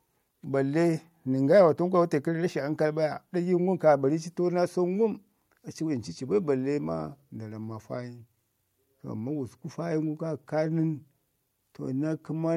Balle nəngawo tən wate kəri rashi ankal baya, ɗagai ngum kaabari tau naa sau ngum aci ancu ci bai balle maa nda ramu maa faayin. To amman gusku faayin gu kaka kaa nən, to na kəma